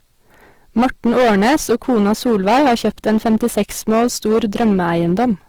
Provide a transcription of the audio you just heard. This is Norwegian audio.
Morten Aarnes og kona Solveig har kjøpt en 56 mål stor drømmeeiendom.